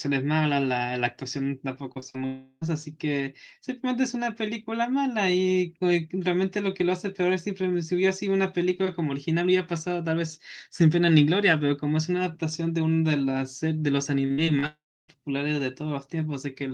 es mala, la, la actuación tampoco son muy así que simplemente es una película mala y co- y realmente lo que lo hace peor es simplemente si hubiera sido una película como original hubiera pasado tal vez sin pena ni gloria, pero como es una adaptación de uno de las se- de los anime y manga populares de todos los tiempos, así que